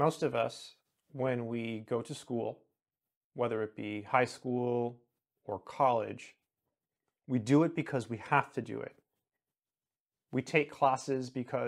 Most of us, when we go to school, whether it be high school or college, we do it because we have to do it. We take classes because